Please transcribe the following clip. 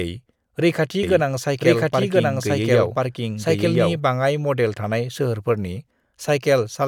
रैखाथि गोनां cycle parking गैयैआव सायखेलनि बाङाय मदेल थानाय सोहोरफोरनि सायखेल